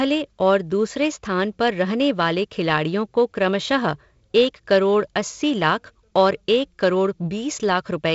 पहले और दूसरे स्थान पर रहने वाले खिलाड़ियों को क्रमशः एक करोड़ अस्सी लाख और एक करोड़ बीस लाख रुपये